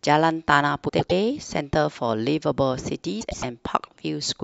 Jalan Tanah Puteh Centre for Liveable Cities and Parkview